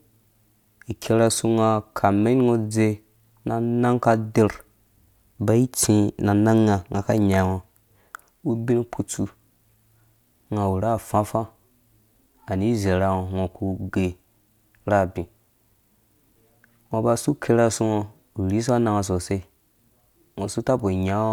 ikerasu nga kame ungo udze na anang aka der ubai itsi na anang nga unju aka anyaa ungo ubinkutsu unga awurauwu uge ra abĩ ungo ubasi iker asungo urhisɔ amanga sosai, ungo usi itapa unyã